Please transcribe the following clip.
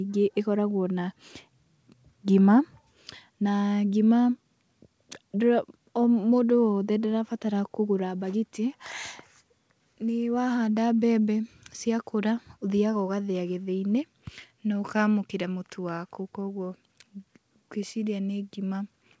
mĩingĩ ĩkoragwo na ngima , na ngima mũndũ o wothe ndarabatara kũgũra bagiti, nĩ wahanda mbembe ciakũra ũthĩaga ũgathĩa gĩthĩi-inĩ na ũkamũkĩra mũtu waku, kũgwo ngwĩciria nĩ ngima